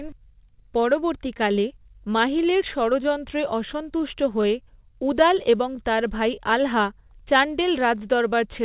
পরবর্তীকালে, মাহিলের ষড়যন্ত্রে অসন্তুষ্ট হয়ে উদাল এবং তার ভাই আলহা চাণ্ডেল রাজদরবার